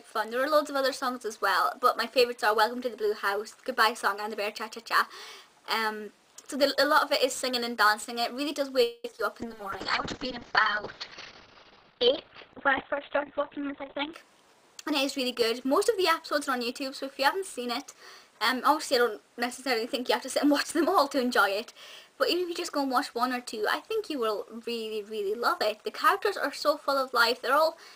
fun. There are loads of other songs as well, but my favourites are Welcome to the Blue House, Goodbye Song and The Bear Cha Cha Cha. Um, so the, a lot of it is singing and dancing. It really does wake you up in the morning. I would have been about eight when I first started watching this, I think. And it is really good. Most of the episodes are on YouTube, so if you haven't seen it, um, obviously I don't necessarily think you have to sit and watch them all to enjoy it. But even if you just go and watch one or two, I think you will really, really love it. The characters are so full of life. They're all